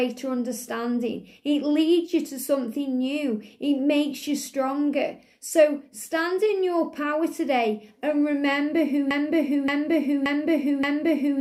greater understanding. It leads you to something new. It makes you stronger. So stand in your power today and remember who